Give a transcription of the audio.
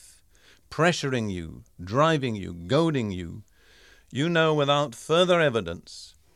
pressuring you, driving you, goading you, you know without further evidence